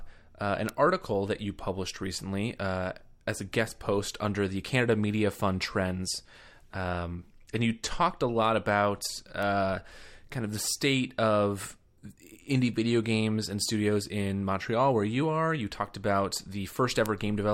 uh, an article that you published recently uh, as a guest post under the Canada Media Fund Trends. Um, and you talked a lot about uh, kind of the state of indie video games and studios in Montreal, where you are. You talked about the first ever game